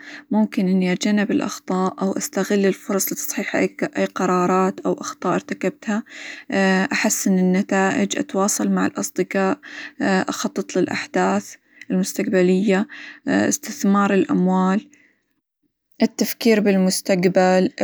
ممكن إني أتجنب الأخطاء، أو أستغل الفرص لتصحيح -أي- أي قرارات، أو أخطاء إرتكبتها، أحسن النتائج، أتواصل مع الأصدقاء، أخطط للأحداث المستقبلية، استثمار الأموال، التفكير بالمستقبل،